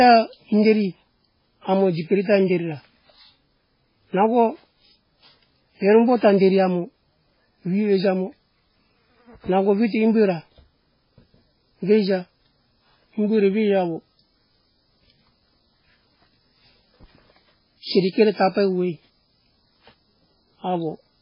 hinderi, amo dipere ta hinderi ra nango erembota hinderi amo vi uja mo nango vito imbu ora veuja humboru we awo siri keore tapai uwei awo